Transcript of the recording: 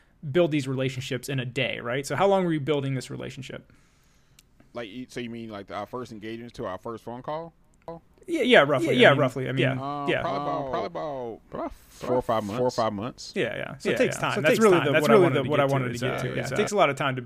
build these relationships in a day, right? So how long were you building this relationship? Like, so you mean like our first engagements to our first phone call? Yeah, yeah, roughly. I mean, yeah. Um, probably about, about four or five months. Yeah, yeah. So it takes time. That's really the what I wanted to get to is, uh, yeah, yeah. yeah it takes a lot of time to